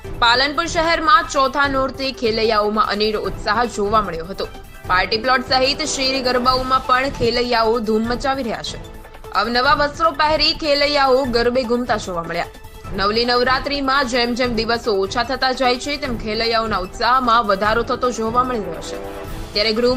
પાલનપુર શહેરમાં ચોથા નોરતે ખેલૈયાઓમાં અનેરો ઉત્સાહ જોવા મળ્યો હતો પાર્ટી પ્લોટ સહિત શેરી ગરબાઓમાં પણ ખેલૈયાઓ ધૂમ મચાવી રહ્યા છે અવનવા વસ્ત્રો પહેરી ખેલૈયાઓ ગરબે ઘૂમતા જોવા મળ્યા નવલી નવરાત્રિમાં જેમ જેમ દિવસો ઓછા થતા જાય છે તેમ ખેલૈયાઓના ઉત્સાહમાં વધારો થતો જોવા મળી રહ્યો છે ત્યારે